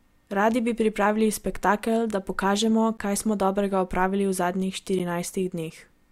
Radi bi pripravili spektakel, da pokažemo, kaj smo dobrega opravili v zadnjih štirinajstih dneh.